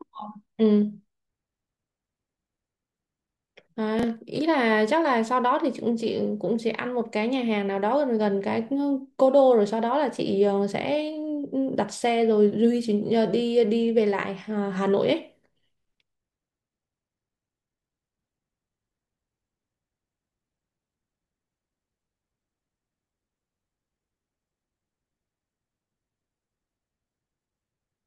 thì ừ. à, ý là chắc là sau đó thì chị, cũng chị cũng sẽ ăn một cái nhà hàng nào đó gần gần cái cố đô rồi sau đó là chị ờ, sẽ đặt xe rồi duy chị ờ, đi đi về lại Hà, Hà Nội ấy